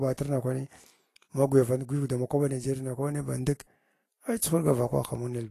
kwaɓatr ndakwani ma ghiyavant gwig da ma kwaɓa nageri ndakwai banadukka ai chuhurga vakwah kam mang